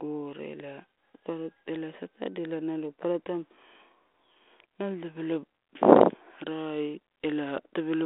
gore ela satade nalo papara taini, nalo tapelo rai ela tapelo